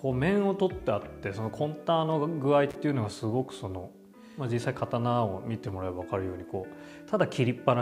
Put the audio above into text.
こう面を取ってあってそのコンターの具合っていうのがすごくその、まあ、実際刀を見てもらえば分かるようにこうただ切りっぱな